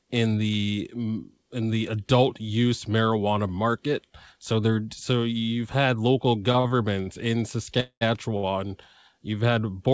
in the in the adult use marijuana market. So they're so you've had local governments in Saskatchewan, you've had